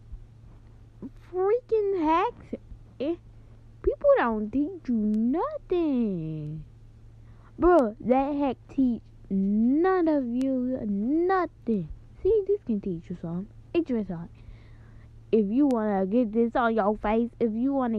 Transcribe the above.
freaking hacks. Eh? People don't teach you nothing. Bro, that hack teach none of you nothing. See, this can teach you something. It's your song. If you wanna get this on your face, if you wanna